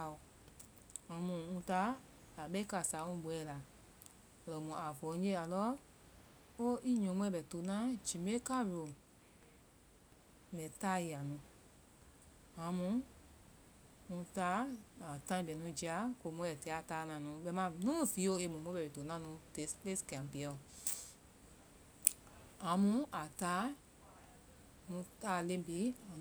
amu ŋ táa a baika sa ŋ bɔɛ la. A lɔ mu aa fɔ ŋye a lɔ, ooh i nyɔmɔɛ bɛ tonaa jimika road, mbɛ táa i ya nu, amu mu táa, a táai mɛ nu jia, ko ma ai tia taana nu. núu v0a mu wi mu bɛ tona nu disipilee kiyapiɛ lɔ amua táa mu táa mu fɛlaleŋ bhii